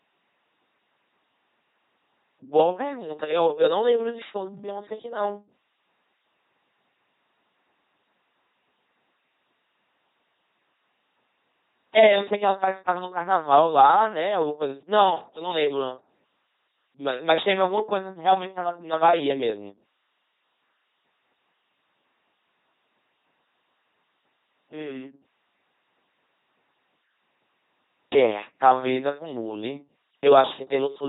Boa pergunta. Eu, eu não lembro de show de Beyoncé aqui, não. É, eu sei que ela parece que tava no carnaval lá, né? Alguma coisa assim. Não, eu não lembro. Ma- Mas teve alguma coisa realmente na, na Bahia mesmo. Hum. É, talvez acumule. Eu acho que Taylor